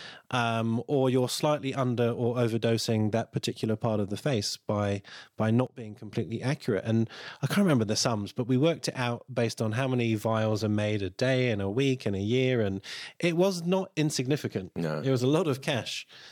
um, or you're slightly under or overdosing that particular part of the face by by not being completely accurate. And I can't remember the sums, but we worked it out based on how many vials are made a day and a week and a year, and it was not insignificant. No, it was a lot of cash.